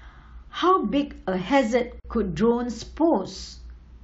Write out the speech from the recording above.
how big a hazard could drones pose